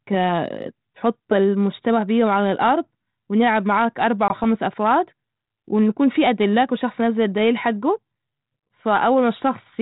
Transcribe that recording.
تحط المشتبه بيهم على الأرض، ونلعب معاك أربع خمس أفراد، ونكون في أدلة كل شخص نزل الدليل حجه، فأول ما الشخص